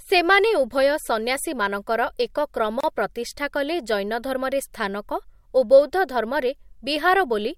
ସେମାନେ ଉଭୟ ସନ୍ୟାସୀମାନଙ୍କର ଏକ କ୍ରମ ପ୍ରତିଷ୍ଠା କଲେ ଜୈନଧର୍ମରେ ସ୍ଥାନକ ଓ ବୌଦ୍ଧଧର୍ମରେ ବିହାର ବୋଲି